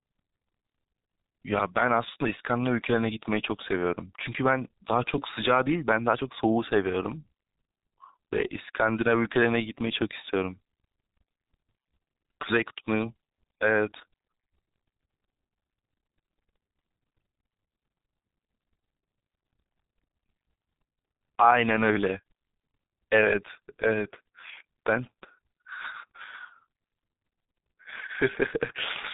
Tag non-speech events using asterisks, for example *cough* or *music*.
Ya ben aslında İskandinav ülkelerine gitmeyi çok seviyorum. Çünkü ben daha çok sıcağı değil, ben daha çok soğuğu seviyorum. Ve İskandinav ülkelerine gitmeyi çok istiyorum. Kuzey Kutbu'nu. Evet. Aynen öyle. Evet. Evet. Ben... *laughs*